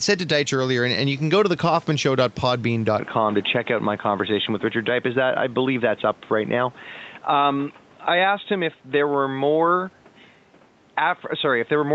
said to Deitsch earlier, and, and you can go to the kaufmanshow.podbean.com to check out my conversation with Richard Deitsch. Is that I believe that's up right now. Um, I asked him if there were more Af- sorry, if there were more Native